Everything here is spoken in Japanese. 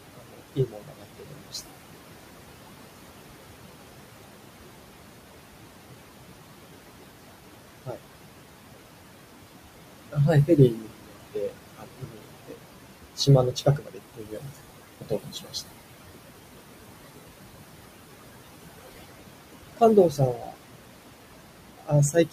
あの、いいもんだなって思いました。はい。あ、はい、フェリーにも乗って、あの、海で島の近くまで行ってみようみたいなこともしました。関東さんは、あ、最